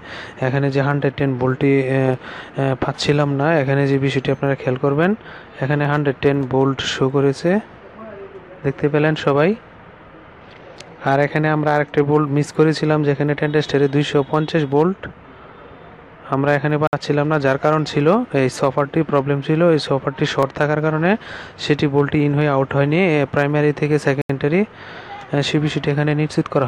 এখানে যে hundred ten বোল্টটি পাচ্ছিলাম না এখানে যে বিষয়টি আপনারা খেয়াল করবেন এখানে হান্ড্রেড টেন বোল্ট শো করেছে দেখতে পেলেন সবাই আর এখানে আমরা আরেকটি বোল্ট মিস করেছিলাম যেখানে টেন্টেস্টারে দুইশো পঞ্চাশ বোল্ট আমরা এখানে পাচ্ছিলাম না যার কারণ ছিল এই সফারটি প্রবলেম ছিল এই সফারটি শর্ট থাকার কারণে সেটি বোল্টটি ইন হয়ে আউট হয়নি প্রাইমারি থেকে সেকেন্ডারি হ্যাঁ, সে বিষয়টি এখানে নিশ্চিত করা